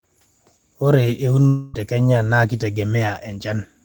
ore eunore te Kenya naa kitegemeya enchan